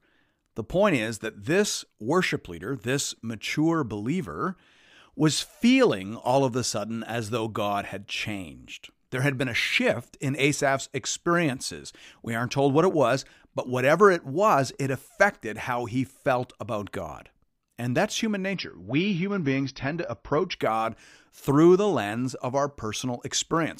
The point is that this worship leader, this mature believer, was feeling all of a sudden as though God had changed. There had been a shift in Asaph's experiences. We aren't told what it was, but whatever it was, it affected how he felt about God. And that's human nature. We human beings tend to approach God through the lens of our personal experience